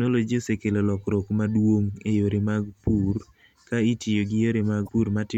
Teknoloji osekelo lokruok maduong' e yore mag pur ka itiyo gi yore mag pur